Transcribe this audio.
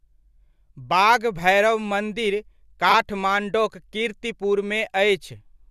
बाघभैरव मन्दिर काठमाडौक कीर्तिपुरमे अछि।